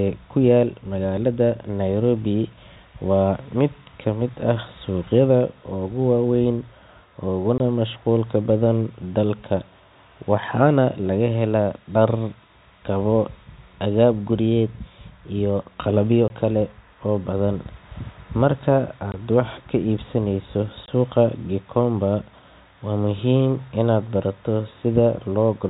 ee ku yaal magaalada Nairobi waa mid ka mid ah suuqyada ugu waaweyn uguna mashquulka badan dalka, waxaana laga helaa dhar, kabo, agab guryeed iyo qalabyo kale oo badan. Marka aad wax ka iibsanayso suuqa Gikomba, waa muhiim inaad barato sida loo